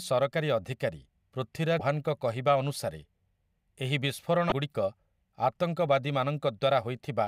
ସରକାରୀ ଅଧିକାରୀ, ପୃଥ୍ୱୀରାଜ୍ ଚହ୍ୱାନ ଙ୍କ କହିବା ଅନୁସାରେ, ଏହି ବିସ୍ଫୋରଣଗୁଡ଼ିକ 'ଆତଙ୍କବାଦୀମାନଙ୍କ ଦ୍ୱାରା ହୋଇଥିବା